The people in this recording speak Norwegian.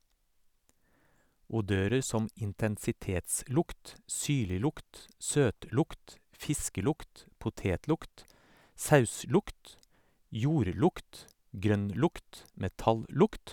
Odører som intensitetslukt, syrliglukt, søtlukt, fiskelukt, potetlukt, sauslukt, jordlukt, grønnlukt, metallukt